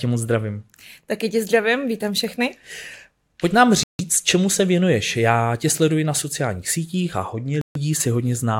tě moc zdravím. Taky tě zdravím, vítám všechny. Pojď nám říct, čemu se věnuješ. Já tě sleduji na sociálních sítích a hodně lidí si hodně známá